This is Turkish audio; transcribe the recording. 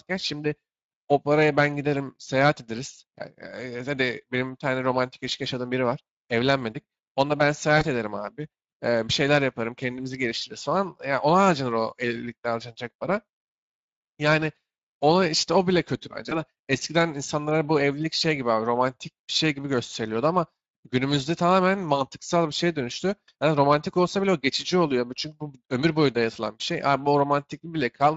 şimdi o paraya ben giderim seyahat ederiz. Yani, e, hadi benim bir tane romantik ilişki yaşadığım biri var. Evlenmedik. Onunla ben seyahat ederim abi. Eee, bir şeyler yaparım, kendimizi geliştiririz falan. Yani ona harcanır o evlilikte harcanacak para. Yani ona işte o bile kötü bence de. Eskiden insanlara bu evlilik şey gibi abi romantik bir şey gibi gösteriliyordu ama günümüzde tamamen mantıksal bir şeye dönüştü. Yani romantik olsa bile o geçici oluyor. Bu Çünkü bu ömür boyu dayatılan bir şey. Abi bu romantiklik bile kalmıyor.